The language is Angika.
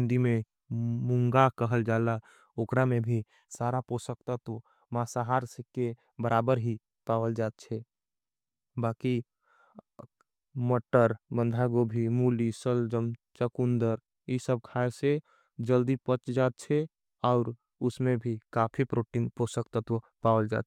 हिंदी में मुंगा कहल जाला उक्रा में। भी स सहार सिक्के बराबर ही पावल जाथ छे बाकी मटर। मन्धागोभी, मुली, सलजम चकुंदर इस अब खाय से जल्दी। पच जाथ छे और उसमें भी काफी प्रोटीन पोशक तत्व पावल जाथ